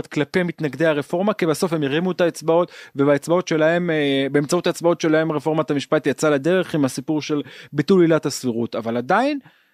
כלפי מתנגדי הרפורמה כי בסוף הם הרימו את האצבעות ובאצבעות שלהם אה, באמצעות האצבעות שלהם רפורמת המשפט יצאה לדרך עם הסיפור של ביטול עילת הסבירות אבל עדיין